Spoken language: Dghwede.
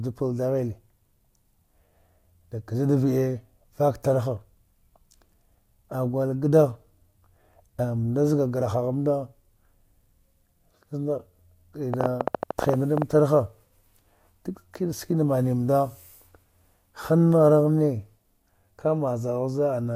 ti pla dehili da kaja da vdi vka tragha, a gwal gada a nda zaga greha nda, azida tihe da ma tragha sikina mane nda han nari ne ka ma'a zidhu zida,